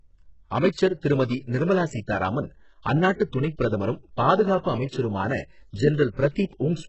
அமைச்சர் திருமதி நிர்மலா சீதாராமன் அந்நாட்டு துணைப்பிரதமரும், பாதுகாப்பு அமைச்சருமான ஜென்ரல் பிரதீப்